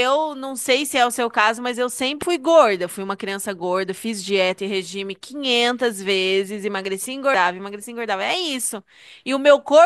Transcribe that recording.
eu não sei se é o seu caso, mas eu sempre fui gorda. Fui uma criança gorda, fiz dieta e regime 500 vezes, emagreci, engordava, emagreci, engordava. É isso. E o meu corpo